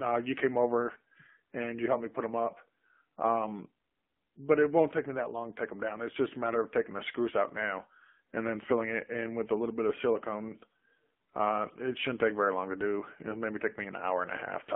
uh, you came over and you helped me put them up. Um, but it won't take me that long to take them down. It's just a matter of taking the screws out now and then filling it in with a little bit of silicone. Uh, it shouldn't take very long to do. It'll maybe take me an hour and a half